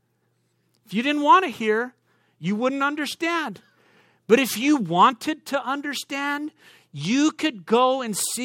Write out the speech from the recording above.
If you didn't want to hear, you wouldn't understand. But if you wanted to understand, you could go and seek